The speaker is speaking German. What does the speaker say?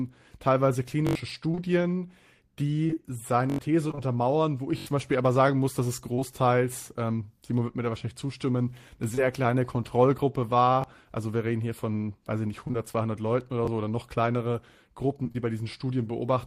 teilweise klinische Studien, die seine These untermauern, wo ich zum Beispiel aber sagen muss, dass es großteils, ähm, Simon wird mir da wahrscheinlich zustimmen, eine sehr kleine Kontrollgruppe war. Also wir reden hier von, weiß ich nicht, 100, 200 Leuten oder so oder noch kleinere Gruppen, die bei diesen Studien beobachtet